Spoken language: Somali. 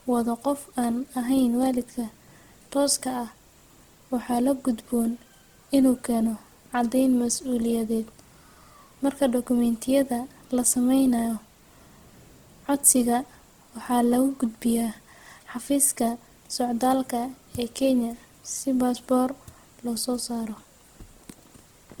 wadho qof an walidka ahen waxaa lagudbon in u keno caden, marka document yadha lasameynayo codsiga waxaa lagu gudbiyaa xafiska socdalka ee kenya si basabor loso sara.